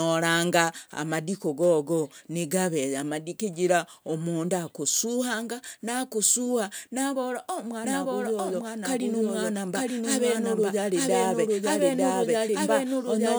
onyoranga madiku gogo nigaveye madi, kigira umundu akuzuhanga nakusuha navora o mwana wa vuyu oyo kari numwana mba, ave nuruyari dave, ave nuruyari mba monyora